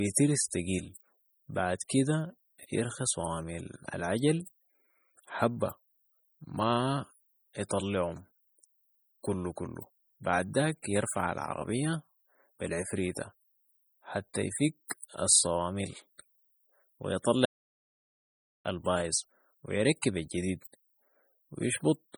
ترس تقيل وبعد كده يرخي صواميل العجل حبه ما يطلعهم كلو كلو بعداك يرفع العربيه بالعفريته حتي يفك الصواميل ويطلع البايظ ويركب الجديد و يشبط